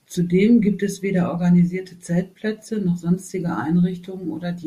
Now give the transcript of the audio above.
Zudem gibt es weder organisierte Zeltplätze, noch sonstige Einrichtungen oder